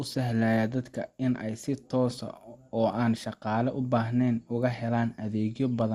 u sahlaya dadka inay si toos ah oo aan shaqaale u baahnayn uga helaan adeegyo badan